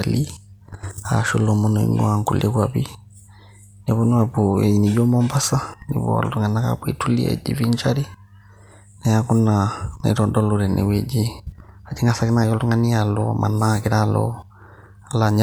watalii ashu ilomon oing'ua inkulie kuapi neponu apuo ewueji nijo mombasa nepuo iltung'anak apuo aitulia aijivinjari neaku ina naitodolu tenewueji kajo ing'as ake naaji oltung'ani alo amanaa alo ,alo anya